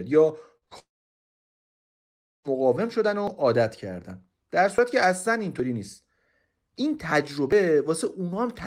یا مقاوم شدن و عادت کردن در صورت که اصلا اینطوری نیست این تجربه واسه اونها هم